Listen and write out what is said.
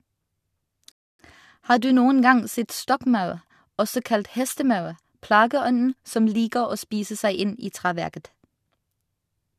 Har du noen gang sett stokkmaur, også kalt hestemaur, plageånden som liker å spise seg inn i treverket?